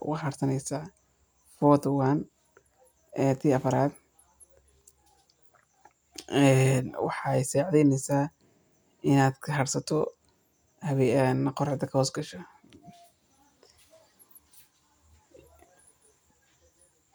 wax hartanaysa, fourth waan eeti aparad ee waxa isu cadhaysa in aadka harsato habiyee aan qorrada ka hooskasho.